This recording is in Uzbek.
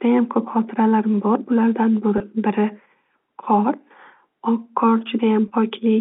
judayam ko'p xotiralarim bor. Bulardan biri qor oq qor judayam poklik